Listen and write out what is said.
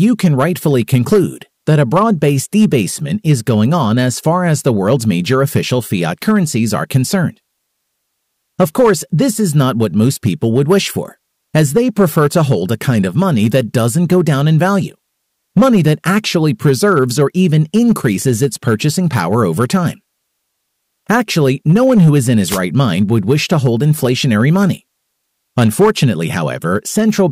you can rightfully conclude that a broad based debasement is going on as far as the world's major official fiat currencies are concerned. Of course, this is not what most people would wish for, as they prefer to hold a kind of money that doesn't go down in value, money that actually preserves or even increases its purchasing power over time. Actually, no one who is in his right mind would wish to hold inflationary money. Unfortunately, however, central